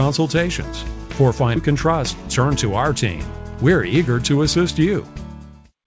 consultations. For financial can trust, turn to our team. We're eager to assist you.